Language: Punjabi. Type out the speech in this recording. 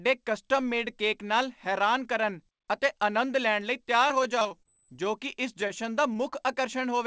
ਕਸਟਮ ਮੇਡ ਕੇਕ ਨਾਲ ਹੈਰਾਨ ਕਰਨ ਅਤੇ ਅਨੰਦ ਲੈਣ ਲਈ ਤਿਆਰ ਹੋ ਜਾਓ ਜੋ ਕੀ ਇਸ ਜਸ਼ਨ ਦਾ ਮੁੱਖ ਆਕਰਸ਼ਣ